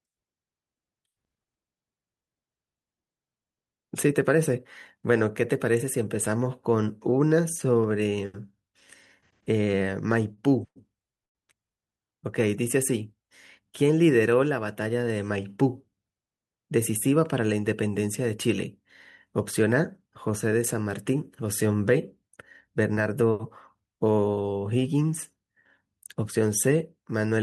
¿Sí te parece? Bueno, ¿qué te parece si empezamos con una sobre eh, Maipú? Ok, dice así, ¿quién lideró la batalla de Maipú, decisiva para la independencia de Chile? Opción A, José de San Martín. Opción B, Bernardo O'Higgins. Opción C, Manuel